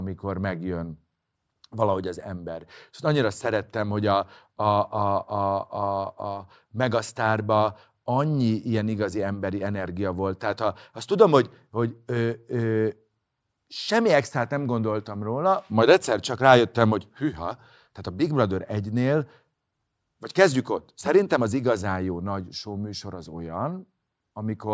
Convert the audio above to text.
amikor megjön valahogy az ember. És annyira szerettem, hogy a, a, a, a, a, a megasztárba annyi ilyen igazi emberi energia volt. Tehát ha, azt tudom, hogy, hogy ö, ö, semmi extrát nem gondoltam róla, majd egyszer csak rájöttem, hogy hűha, tehát a Big Brother egynél, nél vagy kezdjük ott. Szerintem az igazán jó nagy show műsor az olyan, amikor